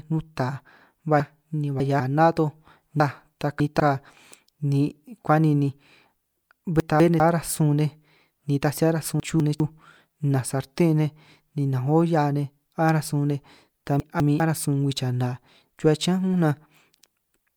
nuta, ba hiaj ni ba ná toj nitaj ta ka ni kuan'ni, ni bé ta nej ta aráj sun nej ni taj si aráj sun nej chuj, ninanj sarten nej, ninanj olla nej, aráj sun nej ta min aráj sun ngwii chana chruhua chiñán únj nan.